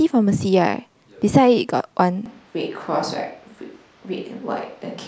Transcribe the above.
pharmacy right beside it got one red cross right r~ red and white okay